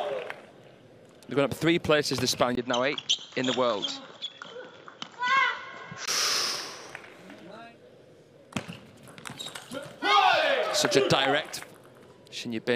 They've gone up three places, the Spaniard, now eight in the world. Such a direct Shin Yubin